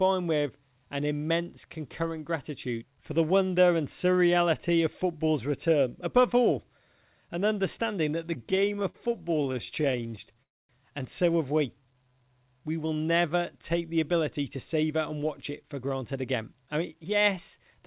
Combined with an immense concurrent gratitude for the wonder and surreality of football's return. Above all, an understanding that the game of football has changed, and so have we we will never take the ability to savour and watch it for granted again. I mean, yes, the